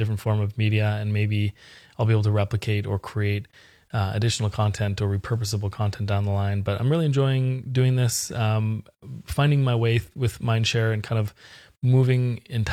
different form of media, and maybe I'll be able to replicate or create uh, additional content or repurposable content down the line. But I'm really enjoying doing this, um, finding my way th- with Mindshare and kind of moving and